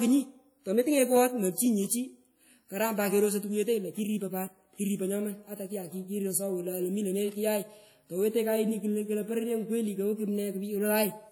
tometungonyinge kighot mechini nye chii karam pat kerosoi kor tukuchetechu ko keropoi pat keropoi nyoman ata kuyai kirosoi wolai lo mil lone kiyai towetenyi kayi kule porokyengu kweli kowo kumne wolai